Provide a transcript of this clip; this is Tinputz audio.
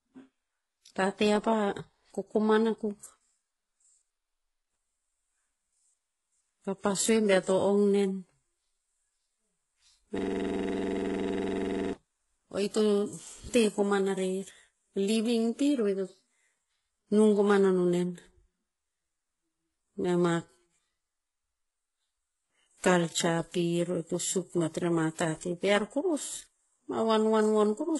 Tate apa kokoman akuk. Kapa sue bea to ong nen. o ito te koman a rer. Living pir veh to nung koman a no nen. Mea ma culture pir o ito suk bat rema tate pear kurus. Ma wanwan von kurus